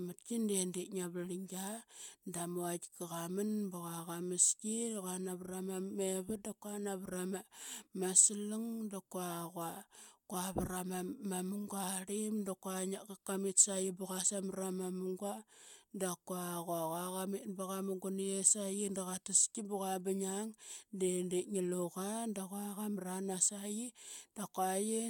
samatki de di ngi valainga da ma vaitka qa ma ba qua qamaski i qua navra ma, mavat da kua navra ma slang da kua qua, qua vra ma munga arlim da kua quamit saqi ba sa mra ma munga da kua qua. Qua qamit b a qamugun iye sa qi da qataski ba qua ba ngiang de oli ngi luqa da qua qamranas sa qi da kua ye